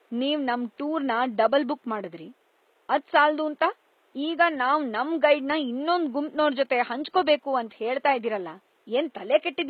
ನೀವ್ ನಮ್ ಟೂರ್‌ನ ಡಬಲ್-ಬುಕ್ ಮಾಡುದ್ರಿ, ಅದ್ ಸಾಲ್ದೂಂತ ಈಗ ನಾವ್ ನಮ್ ಗೈಡ್‌ನ ಇನ್ನೊಂದ್ ಗುಂಪ್ನೋರ್ ಜೊತೆ ಹಂಚ್ಕೊ‌ಬೇಕು ಅಂತ್ ಹೇಳ್ತಾ ಇದೀರಲ, ಏನ್ ತಲೆ ಕೆಟ್ಟಿದ್ಯಾ